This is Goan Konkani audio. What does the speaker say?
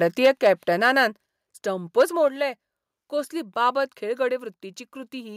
भारतीय कॅप्टनानान स्टंपच मोडले. कसली बाबत खेळगडेवृत्तीची कृती ही!